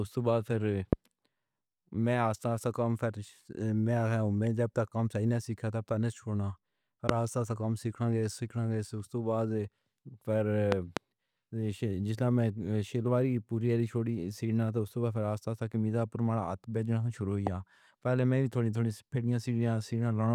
فیر میں آہستہ آہستہ کم وچ آندا گیا۔ جب تک کم چنگے طرح نئیں سکھدا، میں راہ توں ہٹݨا نئیں۔ سکھدا رہساں، سکھ کے ہی چھوڑساں۔ جیہڑے میری شلوار پوری چھوڑی سی، اوہ آہستہ آہستہ میرا پرماڈا بݨݨ لگ گیا۔ پہلے میں وی تھوڑی تھوڑی پھریا کردا سی، سیرین سیرین لڑا